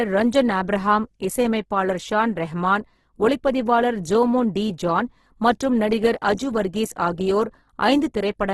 ரஞ்சன் ஆபிரகாம், இசையமைப்பாளர் ஷான் ரஹ்மான், ஒளிப்பதிவாளர் ஜோமோன் டி.ஜான் மற்றும் நடிகர் அஜு வர்கீஸ் ஆகியோர் ஐந்து திரைப்படங்களில்